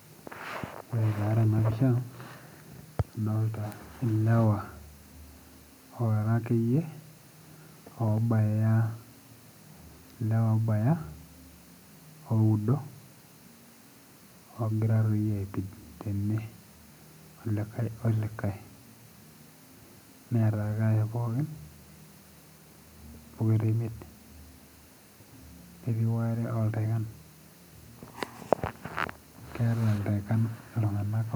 Ore taa tena pisha adolta ilewa ora akeyie oobaya ilewa obaya oudo ogira toi aipid tene olikae olikae neeta irkarash pookin pokira imiet ketii waare loltaikan keeta iltaikan iltung'anak